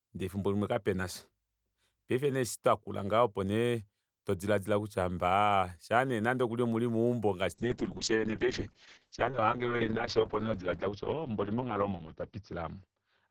ndee efimbo limwe kapenasha paife eshi nee twakula ngaha opo nee todilaadila kutya hambaa shaane nande okuli omuli muumbo ngaashi nee tuli kushe vene paife shanee wahange wehenasha opo nee hodilaadila kutya mboli monghalo omu omo twapitila aamu